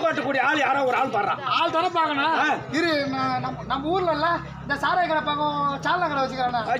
காட்டக்கூடிய ஆள் யாரோ ஒரு ஆள் பாரு ஆள் தானே பாக்கணும் இரு நம்ம ஊர்ல இந்த சாரை கடை பக்கம் சாலா கடை வச்சுக்கிறானா வச்சு